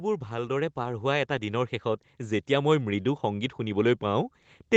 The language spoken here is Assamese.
ভালদৰে পাৰ হোৱা এটা দিনৰ শেষত যেতিয়া মই মৃদু সংগীত শুনিবলৈ পাওঁ